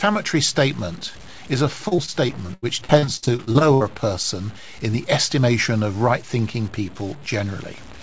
defamatory statement is a false statement which tends to lower a person in the estimation of right thinking people generally.